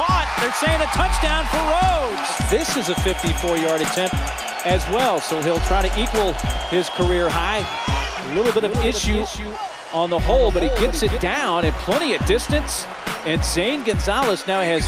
Caught. They're saying a touchdown for Rhodes. This is a 54-yard attempt as well, so he'll try to equal his career high. A little bit of issue on the hole, but he gets it down at plenty of distance. And Zane Gonzalez now has